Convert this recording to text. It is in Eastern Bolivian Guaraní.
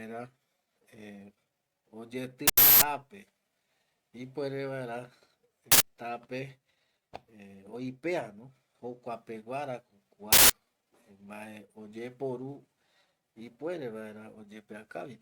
vaera eh oyetio tape, ipuere vaera tape eh oipeano jokua peguarako kua mbae oyeporu ipuere vaera oyepea kavi